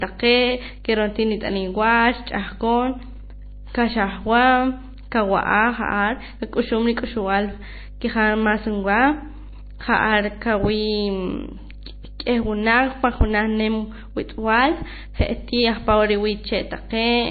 taqee' ke ro'ntii nit'aliim wach ch'ahqon kaxajwa kawa'a ja'ar qak'uxub la k'uxb'al ke han mas nwaa ja'ar kawii' k'eh wunaq pan jenaj nim wi'b'al je'tii ahpare' riwii' chee' taqee'